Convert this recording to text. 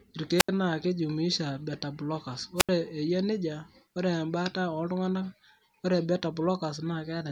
irkeek naa keijumuuisha beta blockers; ore eyia nejia, ore embata ooltung'anak ,ore beta blockers naa keeta